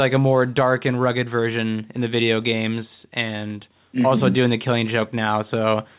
like a more dark and rugged version in the video games, and mm-hmm. also doing the Killing Joke now. So